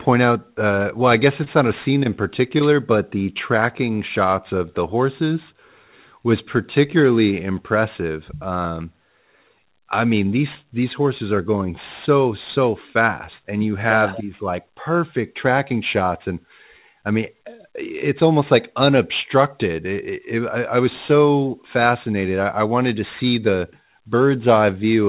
point out, uh, well, I guess it's not a scene in particular, but the tracking shots of the horses was particularly impressive. Um, I mean, these these horses are going so so fast, and you have yeah. these like perfect tracking shots, and I mean, eh, it's almost like unobstructed. It, it, I, I, was so fascinated. I, I, wanted to see the bird's eye view